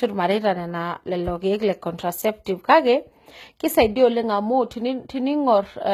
irmareita lelo keek lee condradactive kake kisaidia oleng amu tening'or